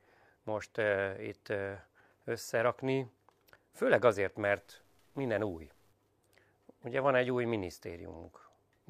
most itt összerakni, főleg azért, mert minden új. Ugye van egy új minisztériumunk,